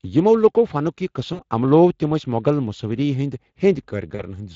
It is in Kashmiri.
یِمو لُکو فَنٗك یہِ قٕسم عملوو تِم ٲس مُغل مُصَوِری ہِنٛدِ ہیٚنٛدِ کٲرِگَرن ہِنٛدِ